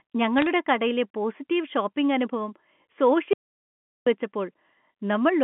ഞങ്ങളുടെ കടയിലെ positive shopping അനുഭവം സോഷ്യൽ പങ്കുവെച്ചപ്പോൾ നമ്മൾ